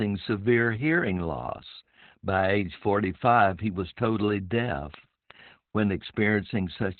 severe hearing loss. By age 45, he was totally deaf. When experiencing such